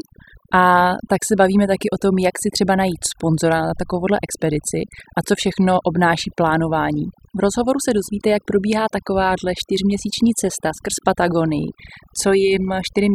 a tak se bavíme taky o tom, jak si třeba najít sponzora na takovouhle expedici a co všechno obnáší plánování. V rozhovoru se dozvíte, jak probíhá takováhle čtyřměsíční cesta skrz Patagonii, co jim čtyři